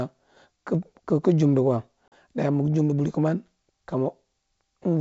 ka ga jumdi barikuman kamo umvo